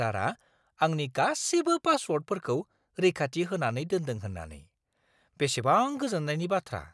आंनि गासिबो पासवर्डफोरखौ रैखाथि होनानै दोनदों होन्नानै। बेसेबां गोजोननायनि बाथ्रा!